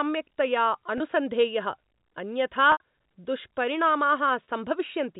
सम्यक्तया अनुसन्धेयः, अन्यथा दुष्परिणामाः सम्भविष्यन्ति!